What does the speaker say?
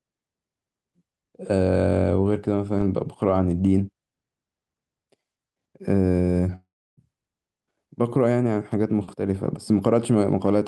آه، وغير كده مثلا بقى بقرأ عن الدين آه، بقرأ يعني عن حاجات مختلفة بس ما قرأتش م- مقالات